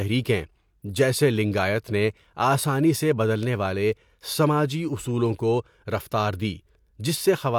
تحریکیں، جیسے لنگایت، نے آسانی سے بدلنے والے سماجی اصولوں کو رفتار دی جس سے